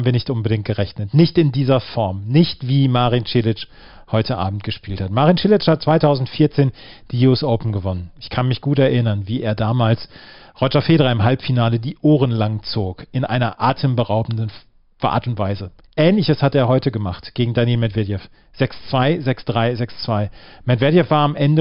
wir nicht unbedingt gerechnet. Nicht in dieser Form. Nicht wie Marin Cilic heute Abend gespielt hat. Marin Cilic hat 2014 die US Open gewonnen. Ich kann mich gut erinnern, wie er damals Roger Federer im Halbfinale die Ohren lang zog. In einer atemberaubenden Art und Weise. Ähnliches hat er heute gemacht gegen Daniel Medvedev. 6-2, 6-3, 6-2. Medvedev war am Ende